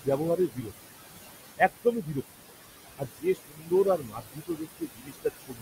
ব্যবহারের বিরোধী। একদমই বিরক্তিকর, আর যে সুন্দর আর মার্জিত দেখতে জিনিসটার ছবি